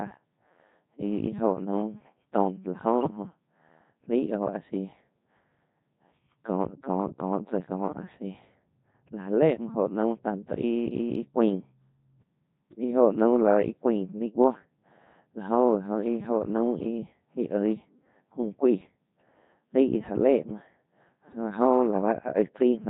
ih-ih jo naum tóh la jo oh aig oh a si co-co tzá asi la ja le muo jo naum tanto íh-ih cuain íh jo naum lau íh cuain ni buoh la jo ji oh íh jo naum ih oig ni fu cuaig laig j le muoh la jo la báh áh aig tzai